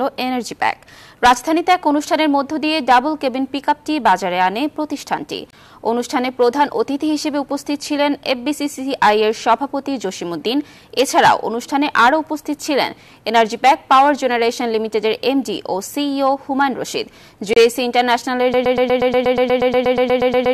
energy pack রাজধানীতে এক অনুষ্ঠানের মধ্য দিয়ে ডাবল কেবিন পিকআপটি বাজারে আনে প্রতিষ্ঠানটি অনুষ্ঠানে প্রধান অতিথি হিসেবে উপস্থিত ছিলেন এফবিসিসিআই এর সভাপতি জসিমুদ্দিন এছাড়াও অনুষ্ঠানে আরও উপস্থিত ছিলেন এনার্জি প্যাক পাওয়ার জেনারেশন লিমিটেডের এমডি ও সিইও e হুমায়ুন রশিদ জুএসি ইন্টারন্যাশনালের